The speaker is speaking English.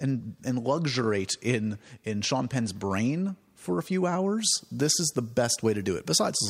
and and luxuriate in in Sean Penn's brain for a few hours, this is the best way to do it. Besides